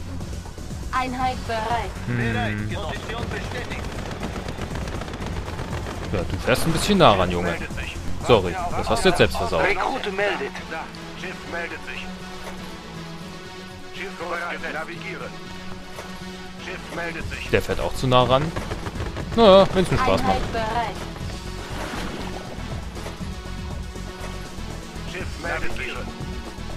Einheit bereit. Hm. Ja, du fährst ein bisschen nah ran, Junge. Sorry, das hast du jetzt selbst versaut. Rekrute meldet. Schiff meldet sich. Schiff bereit, navigiere. Schiff meldet sich. Der fährt auch zu nah ran. Naja, wenn es mir Spaß macht. Schiff meldet sich.